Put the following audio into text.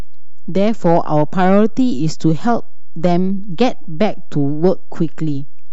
therefore our priority is to help them get back to work quickly